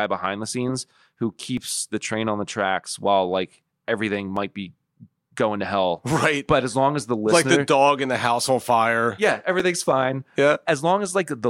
behind the scenes who keeps the train on the tracks while like everything might be going to hell. Right. But as long as the listener, like the dog in the house on fire. Yeah, everything's fine. Yeah. As long as like the